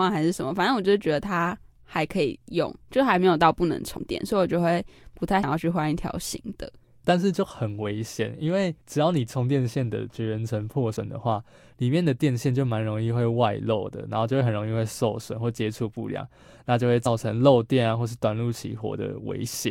换还是什么，反正我就觉得它。还可以用，就还没有到不能充电，所以我就会不太想要去换一条新的。但是就很危险，因为只要你充电线的绝缘层破损的话，里面的电线就蛮容易会外漏的，然后就会很容易会受损或接触不良，那就会造成漏电啊，或是短路起火的危险。